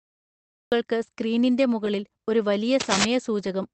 പകർപ്പുകൾക്ക് സ്ക്രീനിൻ്റെ മുകളിൽ ഒരു വലിയ സമയ സൂചകം